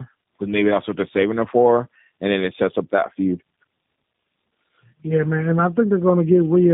because maybe that's what they're saving her for, and then it sets up that feud. Yeah, man, and I think they're going to get Rhea